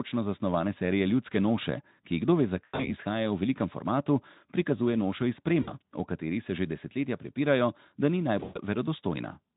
zasnovane serije Ljudske noše, ki kdo ve zakaj izhajajo v velikem formatu, prikazuje nošo iz Prema, o kateri se že desetletja prepirajo, da ni najbolj verodostojna.